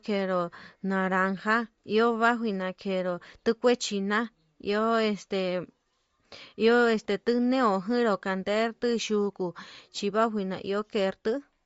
kenro naranja iho guajuu nakenru nduu kue china iho este este tuneo njuru kaner techuu nduku chi huajina iho kertuu.